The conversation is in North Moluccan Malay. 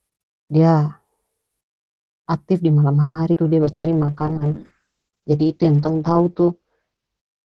dia aktif dimalam hari tu dia bacari makanan jadi itu yang tong tau tu